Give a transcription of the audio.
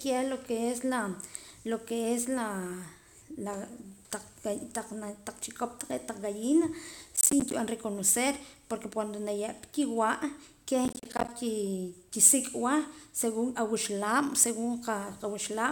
keh lo que es la lo que es la taq taq chikop taqee' taq gallina sí nkib'an reconocer porque cuando na ye'pa kiwa' keh nkikap kisik'a según awuxlaab' según qawuxlaab'